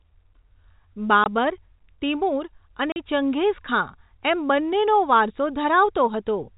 Babur, Timur અને ચંગેઝખાં એમ બંનેનો વારસો ધરવતો હતો.